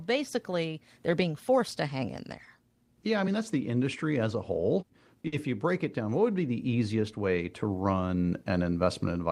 basically, they're being forced to hang in there. Yeah, I mean, that's the industry as a whole. If you break it down, what would be the easiest way to run an investment